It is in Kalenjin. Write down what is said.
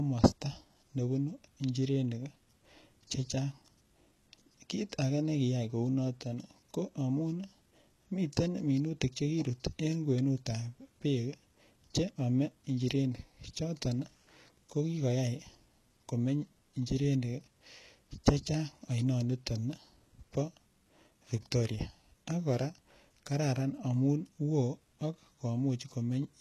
komosta nebunu njirenik chechang kit age nekiyay kouu noton ko amun miten minutik che kirut en kwenutab beek che oome njirenik choton ko kigoyay komeny njirenik chechang oinoniton bo victoria ak koraa kararan amun woo komuch komeny